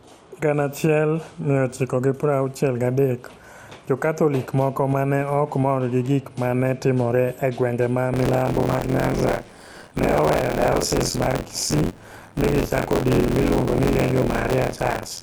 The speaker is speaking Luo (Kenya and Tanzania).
1963, Jo-Katholik moko ma ne ok mor gi gik ma ne timore e gwenge ma milambo mag Nyanza ne oweyo Diocese mar Kisii mi gichako din miluongo ni Legio Maria Church,